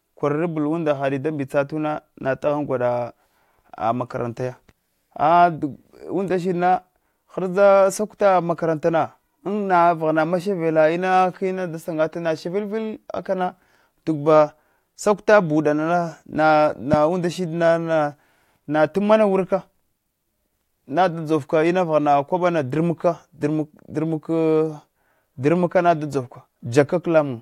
kwaranfal unda hadi dara mbitzatuna na tghan gwada makarantayi a dusa unda shidna hiza suku ta makarantana anna vaghana mashavda in aka hina dasandatana mashavitkvil a kana duba sakuta bada nana nan a undashidna na natuum mana wurka naf dzovka ina va kwabana daznka dnuk drmkana da dzovka jakka kag alan lemun